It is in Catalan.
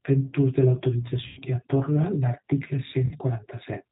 fent ús de l'autorització que atorga l'article cent quaranta-set.